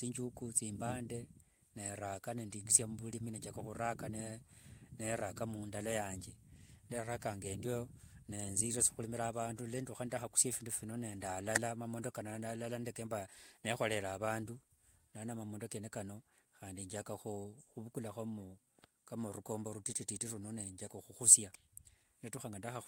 tsinjugu, tsimbande, neeraka ndingisia muvurimi nenjaka ohuraka neeraka mundalo yange. Ndaarakanga endio netsire hurimira avandu nenduha ndahakusia efindu vino nenda alala, mang'ondo kano nda alala nde keemba neehorere avandu nelano mang'ondo kene kano nenjaka huvukulahomo kama rukombe rutitititi runo nenjaka huhusia. Ndatuha ndahahusia